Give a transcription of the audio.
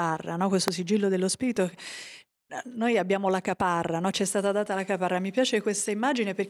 caparra, no? questo sigillo dello spirito. Noi abbiamo la caparra, no? ci è stata data la caparra. Mi piace questa immagine perché